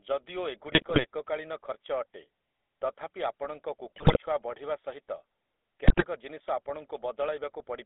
ଯଦିଓ ଏଗୁଡ଼ିକ ଏକକାଳୀନ ଖର୍ଚ୍ଚ ଅଟେ, ତଥାପି ଆପଣଙ୍କ କୁକୁରଛୁଆ ବଢ଼ିବା ସହିତ କେତେକ ଜିନିଷ ଆପଣଙ୍କୁ ବଦଳାଇବାକୁ